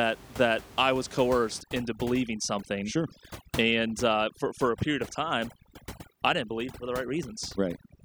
that that I was coerced into believing something. Sure. And uh, for for a period of time, I didn't believe it for the right reasons. Right.